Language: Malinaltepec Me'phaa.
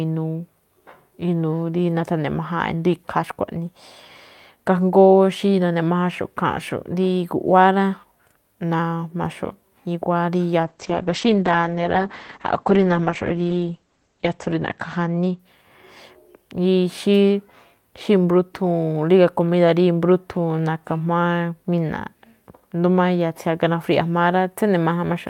inuu, inuu rí nathane̱ májáanꞌ rí ikhaa xkuaꞌnii. Kajngó xí nu̱ne̱ májánxo̱ꞌ ikháanꞌxo̱ꞌ, rí guꞌwáá rá, najmaxo̱ꞌ i̱wa̱á rí yatsi̱i̱ a̱ga, xí nda̱a̱ ne̱ rá, a̱ꞌkhue̱n rí najmaxo̱ꞌ rí yatso̱ rí na̱ꞌkha̱ janíí. xí mbrúthun, ríga̱ komída̱ rí mbruthun na̱ka̱ ga̱jma̱á jmína̱aꞌ i̱ndo̱ó má yatsi̱i̱ a̱ga nafriya̱ꞌ jma̱á rá. Tséne̱ máján máꞌ xo̱ꞌ